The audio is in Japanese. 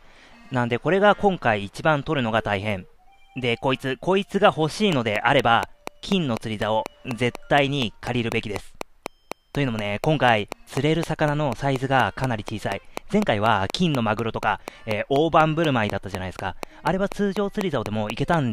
なんでこれが今回一番取るのが大変。で、こいつ、こいつが欲しいのであれば、金の釣り竿、絶対に借りるべきです。というのもね、今回、釣れる魚のサイズがかなり小さい。前回は金のマグロとか、えー、大盤振る舞いだったじゃないですか。あれは通常釣り竿でもいけたん